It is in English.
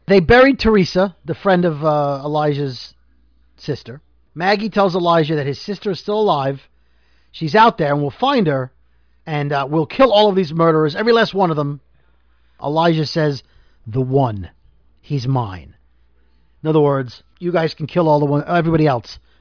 They buried Teresa, the friend of uh, Elijah's sister. Maggie tells Elijah that his sister is still alive. She's out there, and we'll find her, and uh, we'll kill all of these murderers, every last one of them. Elijah says, "The one, he's mine." In other words, you guys can kill all the one, everybody else.